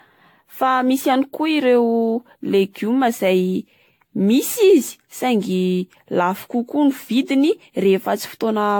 Fa misy ihany koa ireo legioma izay misy izy saingy lafo kokoa ny vidiny rehefa tsy fotoana